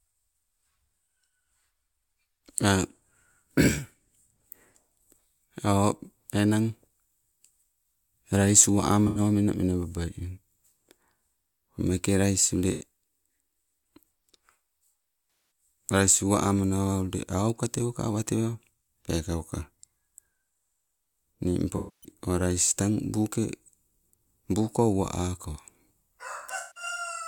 o enang, rais uwa amanawa menamena babai. O meeke rais ule, rais uwa amanawa ule aukateuka, awatewa peekauka nimpoi o rais tang buuke, buuko uwa ako